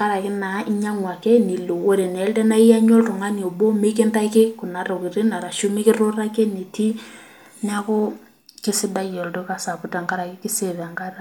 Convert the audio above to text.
tenkaraki naa inyangu ake nilo. ore naa elde naa iyanyu oltungani obo mikintaiki Kuna tokiting orashu mikituutakki eneti neeku keisidai olduka sapuk tenkaraki keisafe enkata.